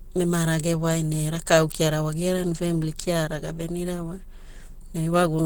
ema ragewai ne rakau kiara wagira na family kia'ara gavenirawai ne iwaguna